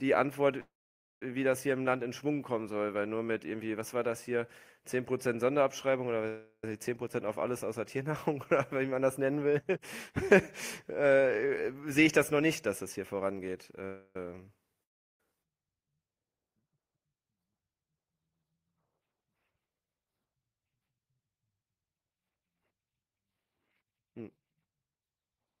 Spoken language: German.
die Antwort, wie das hier im Land in Schwung kommen soll, weil nur mit irgendwie, was war das hier, 10% Sonderabschreibung oder was weiß ich, 10% auf alles außer Tiernahrung oder wie man das nennen will, äh, sehe ich das noch nicht, dass das hier vorangeht. Ähm, hm,